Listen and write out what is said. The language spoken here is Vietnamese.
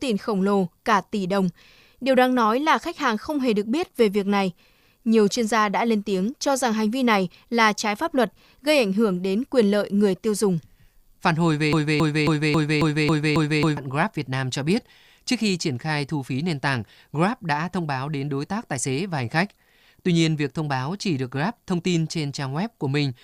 tiền khổng lồ, cả tỷ đồng. Điều đáng nói là khách hàng không hề được biết về việc này. Nhiều chuyên gia đã lên tiếng cho rằng hành vi này là trái pháp luật, gây ảnh hưởng đến quyền lợi người tiêu dùng. Phản hồi về hạn Grab Việt Nam cho biết, Trước khi triển khai thu phí nền tảng, Grab đã thông báo đến đối tác tài xế và hành khách. Tuy nhiên, việc thông báo chỉ được Grab thông tin trên trang web của mình